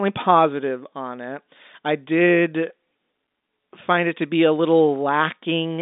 positive on it. I did find it to be a little lacking